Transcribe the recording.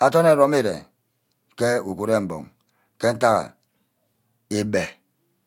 adorn eror-rome ir̄e ke uguru embug. ke ntai egbe